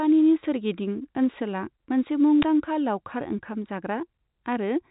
सोरगिदिं ओनसोला मोनसे मुंदांखा लाउखार ओंखाम जाग्रा आरो